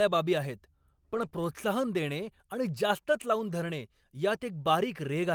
बाबी आहेत, पण प्रोत्साहन देणे आणि जास्तच लावून धरणे यात एक बारीक रेघ